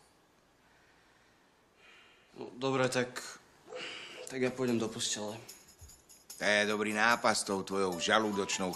No, dobre, tak tak ja pôjdem do postele. To je dobrý nápas s tou tvojou žalúdočnou